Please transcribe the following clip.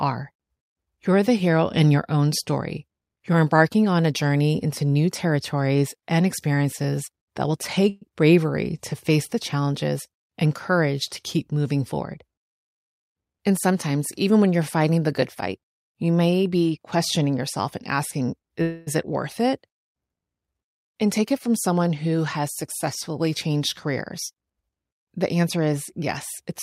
are. You're the hero in your own story. You're embarking on a journey into new territories and experiences that will take bravery to face the challenges and courage to keep moving forward. And sometimes, even when you're fighting the good fight, you may be questioning yourself and asking, is it worth it? And take it from someone who has successfully changed careers. The answer is yes, it's